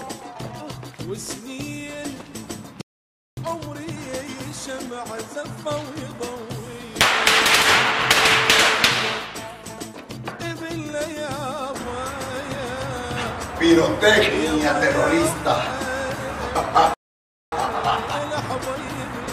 pirotecnia terrorista.